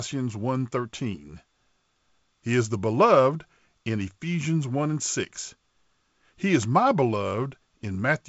Colossians 1:13. He is the beloved in Ephesians 1 and 6. He is my beloved in Matthew